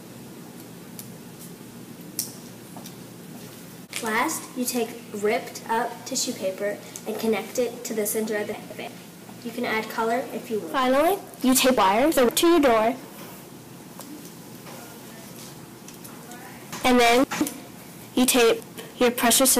Last, you take ripped up tissue paper and connect it to the center of the fan. You can add color if you want. Finally, you tape the wire to your door. And then you tape your pressure